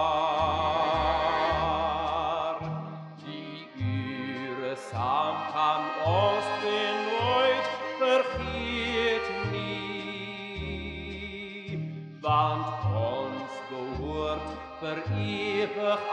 want ons behoort vir ewig